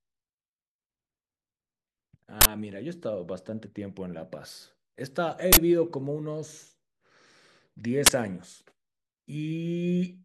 Ah, mira, yo he estado bastante tiempo en La Paz. Está, he vivido como unos 10 años. Y